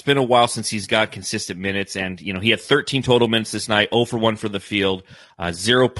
been a while since he's got consistent minutes, and you know he had 13 total minutes this night, 0 for 1 for the field, uh, zero